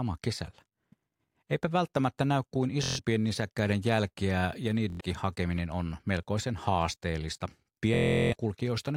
sama kesällä. Eipä välttämättä näy kuin isompien nisäkkäiden jälkiä ja niidenkin hakeminen on melkoisen haasteellista, pienemmistä kulkijoista